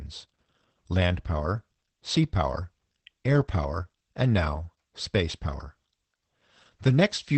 Land power, sea power, air power, and now space power. The next few